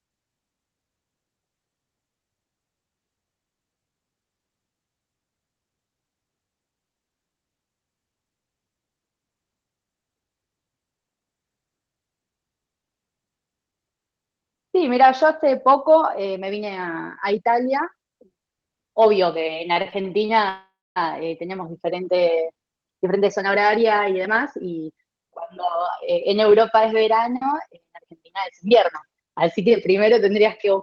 Sí, mira, yo hace poco eh, me vine a, a Italia. Obvio que en Argentina eh, teníamos diferente, diferente zona horaria y demás, y cuando eh, en Europa es verano, en Argentina es invierno. Así que primero tendrías que